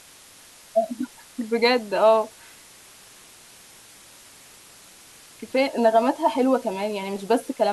بجد اه كفاية نغماتها حلوة كمان يعني مش بس